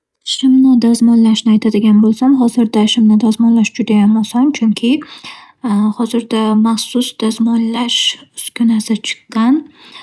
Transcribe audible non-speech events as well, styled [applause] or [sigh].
Gilamdagi dog'ni qanday qilib yo'qotsak bo'ladi, demak gilamda dog' bo'ladigan bo'lsa, [hesitation] so-oddiy sodali suvga [hesitation] qattiqroq matoni yaxshilab [hesitation]